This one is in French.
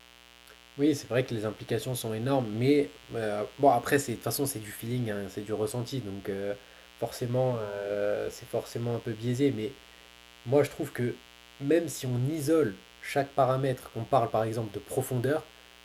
Oui, c'est vrai que les implications sont énormes, mais euh, bon, après, c'est, de toute façon, c'est du feeling, hein, c'est du ressenti, donc euh, forcément, euh, c'est forcément un peu biaisé. Mais moi, je trouve que même si on isole chaque paramètre, qu'on parle par exemple de profondeur,